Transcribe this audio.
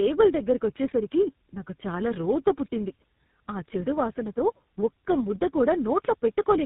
Table దగ్గరకొచ్చేసరికే, నాకు చాలా రోతపుట్టింది. ఆ చెడు వాసనతో ఒక్క ముద్ద కూడా నోట్లో